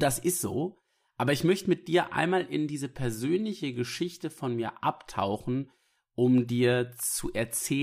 das ist so. Aber ich möchte mit dir einmal in diese persönliche Geschichte von mir abtauchen um dir zu erzählen,